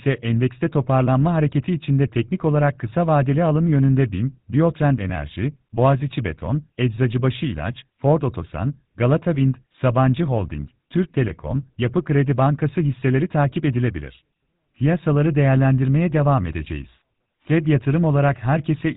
endekste toparlanma hareketi içinde teknik olarak kısa vadeli alım yönünde BİM, Biotrend Enerji, Boğaziçi Beton, Eczacıbaşı İlaç, Ford Otosan, Galata Wind, Sabancı Holding, Türk Telekom, Yapı Kredi Bankası hisseleri takip edilebilir. Fiyasaları değerlendirmeye devam edeceğiz. Feb yatırım olarak herkese